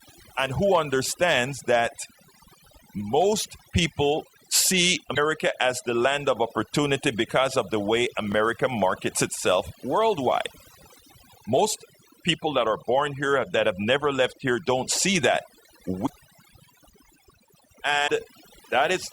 and who understands that most people see America as the land of opportunity because of the way America markets itself worldwide. Most people that are born here that have never left here don't see that. We And that is